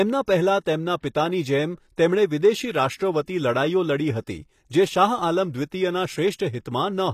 તેમના પહેલા તેમના પિતાની જેમ, તેમણે વિદેશી રાષ્ટ્રો વતી લડાઈઓ લડી હતી જે શાહઆલમ દ્વિતીયના શ્રેષ્ઠ હિતમાં ન